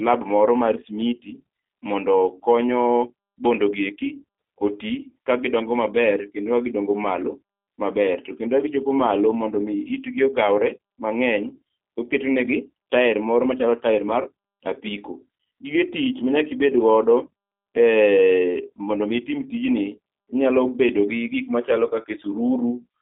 slab moro mar simiti, mondo konyo bondogieki oti, ka gidongo maber kendo ka gidongo malo maber. To kendo ka gichopo malo maber kendo kagichopo malo, mondo mi itgi ogawre mang'eny, oketonegi taer moro machalo taer mar apiko. Gigetich manyaka ibed godo eeh, mondo mi itim tijni, inyalo bedo gi gik machalo kaka siruru,